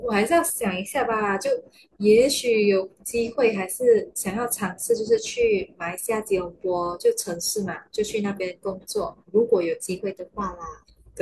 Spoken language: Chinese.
我还是要想一下吧，就也许有机会，还是想要尝试，就是去马来西亚吉隆坡就城市嘛，就去那边工作，如果有机会的话啦。可